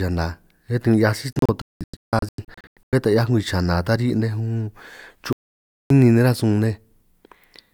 chana, bé ta min 'hiaj sí sno'o ta ri' sij cha sij, bé ta 'hiaj ngwii chana ta ri' nej sinin nej aráj sun nej.